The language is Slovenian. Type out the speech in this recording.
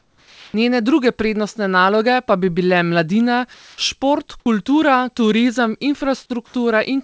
Njene druge prednostne naloge pa bi bile mladina, šport, kultura, turizem, infrastruktura in